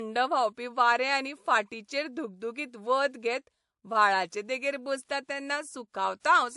थंड व्हांवपी वारें आनी फाटीचेर धुगधुगीत वत घेत व्हाळाचे देगेर बसतां तेन्ना सुखावतां हांव